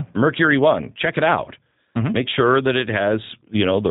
Mercury One. Check it out. Mm-hmm. Make sure that it has you know the